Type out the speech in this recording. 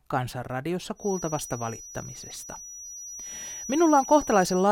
Kansanradiossa kuultavasta valittamisesta. Minulla on kohtalaisen